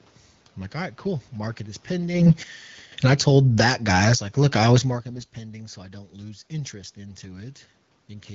I'm like, all right, cool. Market is pending. And I told that guy, I was like, look, I always mark them as pending so I don't lose interest into it in